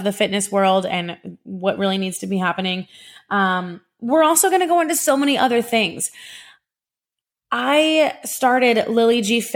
the fitness world and what really needs to be happening um, we're also going to go into so many other things. I started Lily G